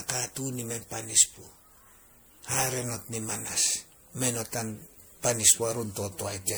nakatuun mei a panis puh, hare not ni manas. Mei not a panis puarun to toae